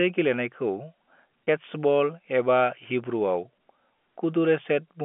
गेलेनायखौ केत्सबल, एबा हिब्रूआव, कदुरेशेट